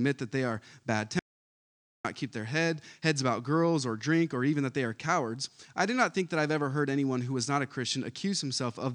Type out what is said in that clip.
admit that they are bad cannot keep their head, heads about girls or drink, or even that they are cowards. I do not think that I've ever heard anyone who was not a Christian accuse himself of